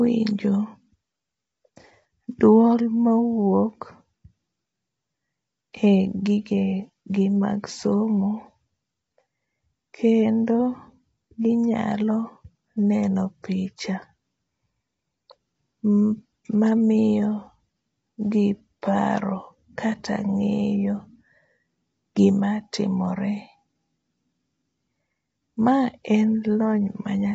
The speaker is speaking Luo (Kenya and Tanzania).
winjo duol ma wuok e gige gi mag somo. Kendo ginyalo neno picha mamiyo gi paro kata ngéyo gima timore. Ma en lonya